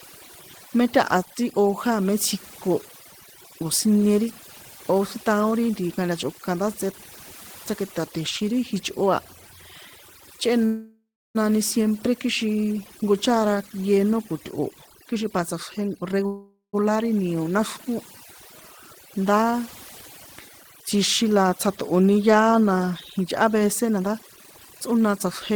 mé táha ti oja a me tsjiko nko̱siñe ri o̱ chrítaon ri kantachꞌokan ndá tsjakꞌeṭa̱te̱xin ri jichꞌo a, chꞌéna siempre kixin nko chára yeno ko̱tꞌo̱ kixin para tsꞌaxrje regular ti nio náxrjón, ndá tsjixin na tsjaṭꞌo nia yaá na iyꞌá vece nandá tsꞌóna tsꞌaxrje